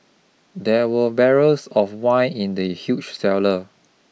there were barrels of wine in the huge cellar